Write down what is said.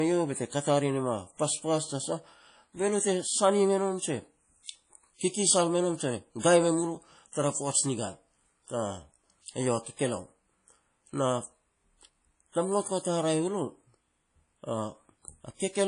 eiau be te kat hare ne moa paspas jia sah, belo te sane me nom jia kikisal me nom je gai me mu lo tara poaj ni gai, uuh, eiau a kekeleo. Na tama ngotngot haraeh u lo a kekeleo